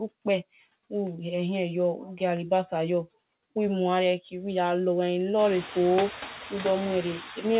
ukpe, uhe- ehien yor wi gia-alibasa yor. wi mu- gha nieki uwi yha lo uwegh. alone fo. udho- nuene. eni- em